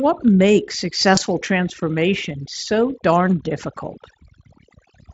what makes successful transformation so darn difficult?